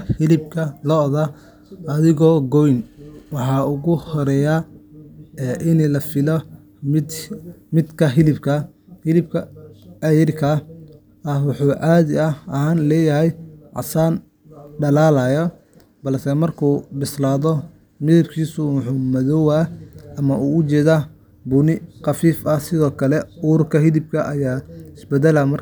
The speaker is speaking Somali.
hilibka lo’da adigoon gooyn, waxaa ugu horreeya in la fiiriyo midabka hilibka. Hilibka ceyriinka ah wuxuu caadi ahaan leeyahay casaan dhalaalaya, balse marka uu bislaado, midabkiisu wuu madoobaadaa ama u jeedaa bunni khafiif ah. Sidoo kale, urka hilibka ayaa is beddela